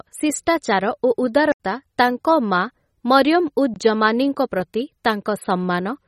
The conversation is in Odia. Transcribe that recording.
ଶିଷ୍ଟାଚାର ଓ ଉଦାରତା ତାଙ୍କ ମା' ମରିୟମ୍ ଉଜ୍ ଜମାନୀଙ୍କ ପ୍ରତି ତାଙ୍କ ସମ୍ମାନ